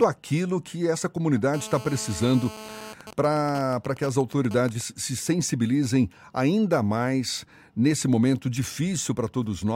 aquilo que essa comunidade está precisando para que as autoridades se sensibilizem ainda mais nesse momento difícil para todos